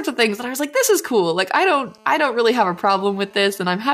of things that I was like, this is cool. Like I don't I don't really have a problem with this, and I'm having